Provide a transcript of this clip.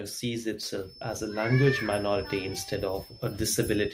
sees itself as a language minority instead of a disability